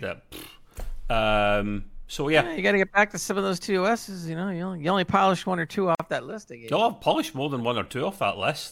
that. um, so yeah. yeah you got to get back to some of those TOSs. You know, you only, you only polished one or two off that list. Again. No, oh, I've polished more than one or two off that list.